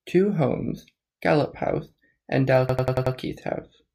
Two homes, Gallop House and Dalkeith House,